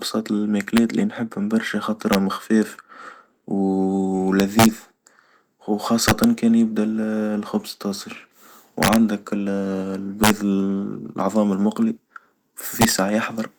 أبسط الماكلات اللي نحبهم برشا خاطر هم خفاف أو لذيذ وخاصة كان يبدا الخبز طازج، وعندك البيظ العظام المقلي ذي ساعة يحضر